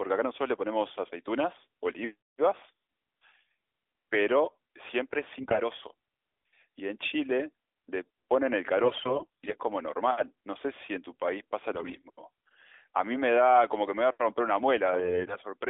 porque acá nosotros le ponemos aceitunas, olivas, pero siempre sin carozo. Y en Chile le ponen el carozo y es como normal. No sé si en tu país pasa lo mismo. A mí me da como que me va a romper una muela de la sorpresa